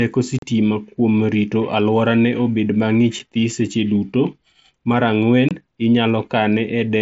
teko sitima kuom rito alworane obed mang'ich thi seche duto, mar ang'wen inyalo kane e